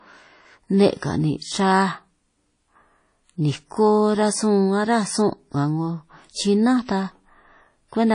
nne' kanin' raj, niko rasun aráj sun' nga 'ngo xinánj ta kwenta